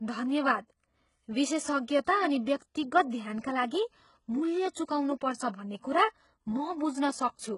धन्यवाद! विशेषज्ञता अनि व्यक्तिगत ध्यानका लागि मूल्य चुकाउनुपर्छ भन्ने कुरा म बुझ्न सक्छु।